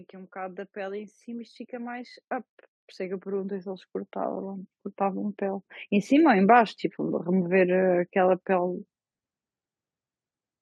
aqui um bocado da pele em cima, isto fica mais up. Por isso é que eu perguntei se eles cortavam, cortavam pele. Em cima ou em baixo, tipo, remover eh, aquela pele.